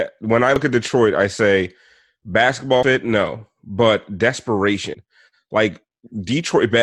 When I look at Detroit, I say basketball fit, no, but desperation. Like Detroit